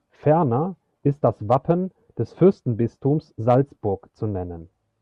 Ferner ist das Wappen des Fürsterzbistums Salzburg zu nennen.